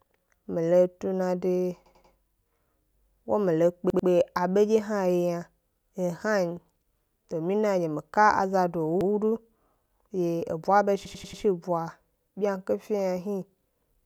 mi lo tuna de ko mi lo kpe abedye hna n, domin na ge mi ka azado wu du dye ebwa dye ya be zhi bwa byiyanke 'fe yna hni,